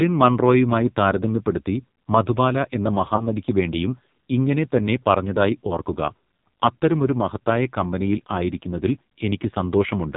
മൺറോയുമായി താരതമ്യപ്പെടുത്തി മധുബാല എന്ന മഹാനടിക്ക് വേണ്ടിയും ഇങ്ങനെ തന്നെ പറഞ്ഞതായി ഓർക്കുക, അത്തരമൊരു മഹത്തായ കമ്പനിയിൽ ആയിരിക്കുന്നതിൽ എനിക്ക് സന്തോഷമുണ്ട്!